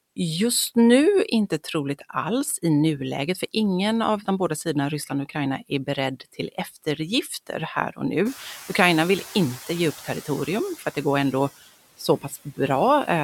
Just nu inte troligt alls i nuläget, för ingen av de båda sidorna, Ryssland och Ukraina, är beredd till eftergifter här och nu. Ukraina vill inte ge upp territorium, för att det går ändå så pass bra